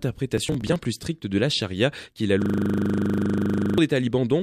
interprétation bien plus stricte de la charia, qui est la loi des talibans donc,